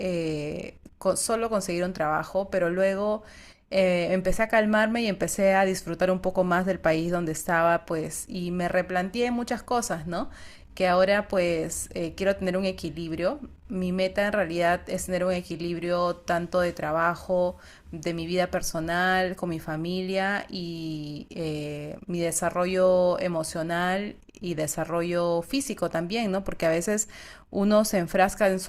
eh, co- solo conseguir un trabajo, pero luego eh, empecé a calmarme y empecé a disfrutar un poco más del país donde estaba, pues, y me replanteé muchas cosas, ¿no? Que ahora, pues, eh, quiero tener un equilibrio. Mi meta en realidad es tener un equilibrio tanto de trabajo, de mi vida personal, con mi familia y eh, mi desarrollo emocional y desarrollo físico también, ¿no? Porque a veces uno se enfrasca en